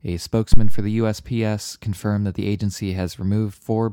A spokesman for the USPS confirmed that the agency has removed four